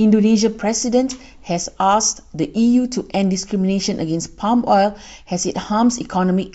Indonesia's President has asked the E U to end discrimination against palm oil as it harms economic